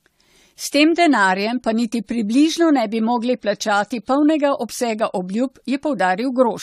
S tem denarjem pa niti približno ne bi mogli plačati polnega obsega obljub, je poudaril